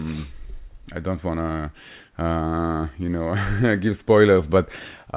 I don't wanna, uh, you know, give spoilers, but